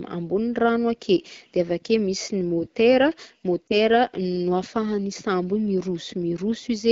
ambonin'ny rano ake, de avake misy ny motera, motera no ahafahan'i sambo io miroso, miroso izy